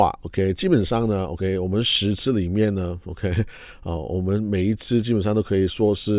话，OK，基本上呢，OK，我们十次里面呢，OK，啊，我们每一次基本上都可以说是